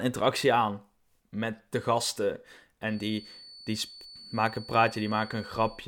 interactie aan met de gasten. En die, die maken een praatje, die maken een grapje,